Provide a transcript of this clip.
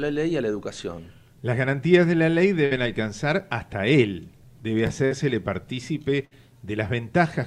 la ley y a la educación. Las garantías de la ley deben alcanzar hasta él, debe hacérsele partícipe de las ventajas